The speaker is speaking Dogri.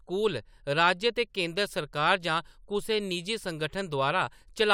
स्कूल राज्य ते केंदर सरकार जां कुसै निजी संगठन द्वारा चलाए